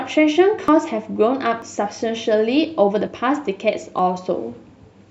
cost have gone up substantially over the past decades or so